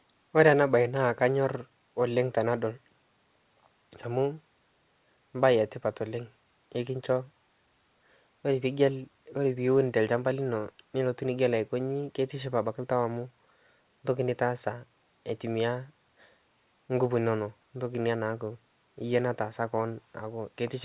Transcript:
kore ana bai naa kanyor oleng tanadol amu mbai etipat oleng ikinsho kore piigel kore piwun tel shampa lino nilotuu nigel aikonyii keitiship abakii ltau amuu ntokii nitaasa aitumia nguvu inono ntoki inia naaku yie nataasa koon aaku keitiship